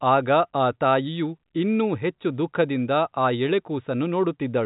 ಆಗ ಆ ತಾಯಿಯು ಇನ್ನೂ ಹೆಚ್ಚು ದುಃಖದಿಂದ ಆ ಎಳೆ ಕೂಸನ್ನು ನೋಡುತ್ತಿದ್ದಳು.